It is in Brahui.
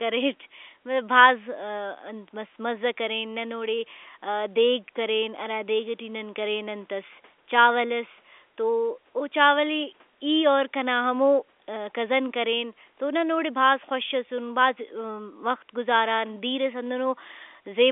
کرین۔۔ نن ہموڑے بھاز